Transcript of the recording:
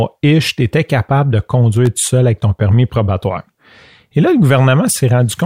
mois ish, tu étais capable de conduire tout seul avec ton permis probatoire. Et là, le gouvernement s'est rendu